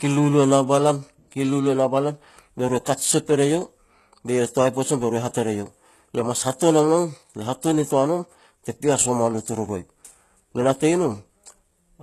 kil lulu e na a balan. Kil lulu e na balan be ru e kat sep er eiau, be eiau e toai poij i no, be ru e hat er eiau, "Lo mas hatuan nom, hatuan nitoa nom te pias wa moa lo taru roi, le natei nom,